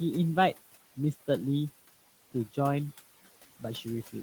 he invited Mister Lee to join but she refused